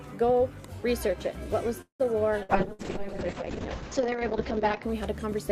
Go research it. What was the war? Why was why were they fighting it? So they were able to come back and we had a conversation